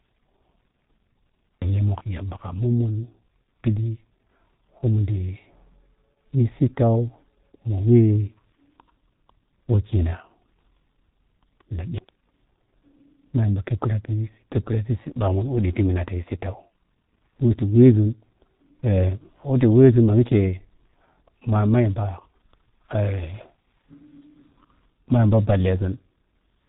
yi mu ka yambakamunmun phiɗi wo mundi yi sitau muwe wekina we ta ma yamba kep kira phi kep kirati siibamun we tita minata yi sittaweti wezun eh weti wezun ma mike ma ma yamba eh ma yamba bhallezun